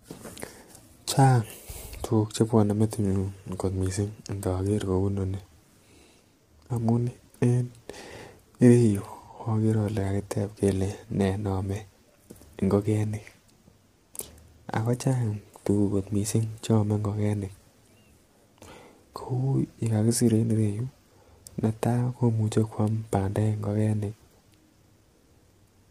Chang tugul kot missing chebwone metinyun intoker kouu inoni amun en ireyu okere ole kakitep kelee nee neome ngogenik ak kochang tuguk kot missing che ome ngogenik kou yuu kakisir en ireyu netaa komuche kwam bandek ngogenik